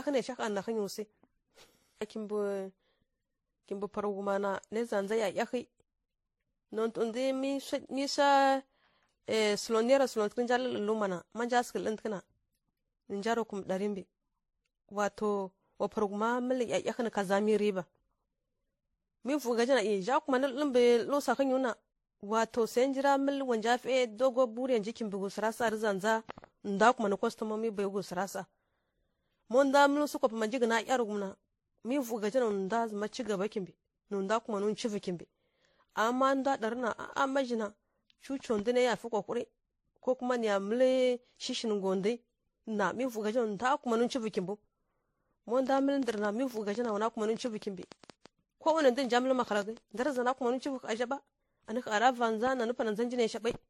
ghǝyǝ swa kimɓǝ pa rǝ nǝ za nja iyayaghǝ notǝ ndǝ mǝ swa naira slontsukǝ ta nja lirǝ lǝrǝ luma na nja lǝrǝtǝghǝ naira ɗari wato wa pa ri ghum mǝl ˈyayaghǝ nǝ kazamǝ riba mǝ vu gha za na za kuma nǝ mɓǝ lǝrǝ swa ghǝyǝ nǝ wato swa ri nja mǝl wa nja fǝ dugo buriya nji kimɓǝ ghǝzǝ swa ra sa ta nja nda kuma nǝ customeme bwahi ghǝzǝ sa ma nda mǝl swa kwa pama nji ghǝtǝn ˈyaraghum mǝ vugha za nǝ nja cigaba nǝ nda kuma nǝ chivǝ kimɓǝ mma cuca nda nǝ ya fǝ kwa wuri nǝ nda nǝ gha mǝl shǝshǝ nǝ ngga ndǝ mǝ nǝ gha za nǝ nda kuma mɓǝw ma nda mǝl ndǝr ma nǝ gha za nǝ wa na kuma nǝ civu kimɓǝ mǝ nǝ gha za na nǝ kal wane nda mǝl maghalaghǝ ani gha tǝ zana va nja ɓǝ ani pa na nja nǝ na ɓǝ.